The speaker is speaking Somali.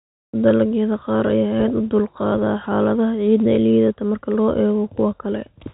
Dalagyada qaar ayaa aad uga dulqaada xaaladaha ciidda liidata marka loo eego kuwa kale.